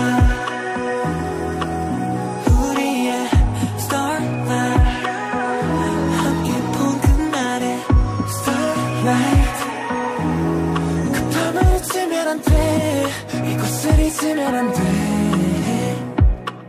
g h t t 우리의 s a r 함께 본 그날의 이곳을 잊으면 안돼